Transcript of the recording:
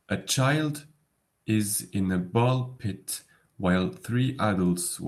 A child is in a ball pit while three adults